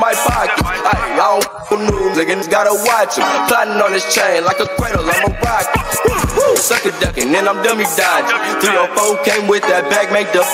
my pocket. I don't know gotta watch him. Plotting on his chain like a cradle, i am a to rock Sucker ducking, then I'm dummy dodging. 304 came with that bag, make